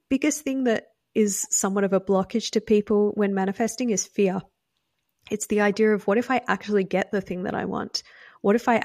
biggest thing that is somewhat of a blockage to people when manifesting is fear. It's the idea of what if I actually get the thing that I want? What if I